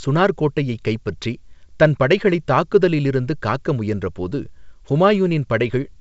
சுனார் கோட்டையைக் கைப்பற்றி தன் படைகளைத் தாக்குதளிலிருந்து காக்க முயன்ற போது ஹுமாயூனின் படைகள்